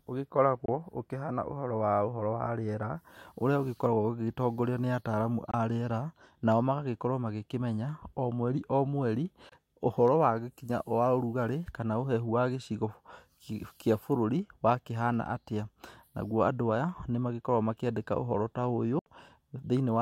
ũgĩkoragwo ũkĩhana ũhoro wa rĩera, ũrĩa ugĩkoragwo ũgĩtongorio nĩ ataaramu a rĩera nao magagĩkorwo magĩkĩmenya o mweri o mweri ũhoro wa gĩkinya wa ũrugarĩ kana ũhehu wa gĩcigo kĩa bũrũri wa kĩhana atĩa. Naguo andũ aya, nĩ magĩkoragwo makĩandĩka ũhoro ta ũyũ, thĩinĩ wa